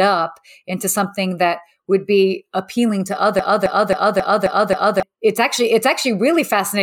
up into something that would be appealing to others it's actually it's actually really fascinating